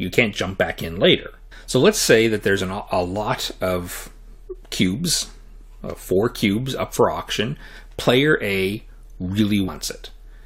You can't jump back in later. So let's say that there's an, a lot of cubes, uh, four cubes up for auction. Player A really wants it.